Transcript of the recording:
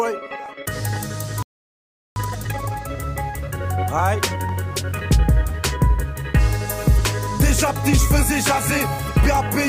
boy. Aïe. Déjà petit, je faisais jaser. PAPIS